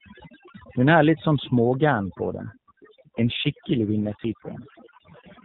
Hun er litt sånn smågæren på det, en skikkelig vinnertype.